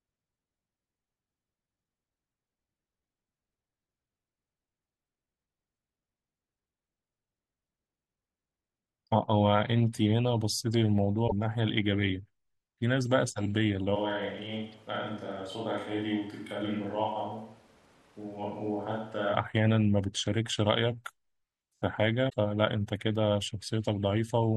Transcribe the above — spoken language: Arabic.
آه، او انت هنا بصيتي للموضوع الناحية الإيجابية في ناس بقى سلبية اللي هو يعني ايه لا انت صوتك هادي وبتتكلم بالراحة و- وحتى أحيانا ما بتشاركش رأيك في حاجة فلا أنت كده شخصيتك ضعيفة